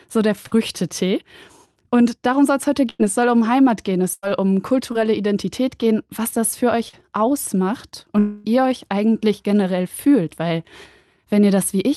so der Früchtetee. Und darum soll es heute gehen. Es soll um Heimat gehen, es soll um kulturelle Identität gehen, was das für euch ausmacht und ihr euch eigentlich generell fühlt. Weil wenn ihr das wie ich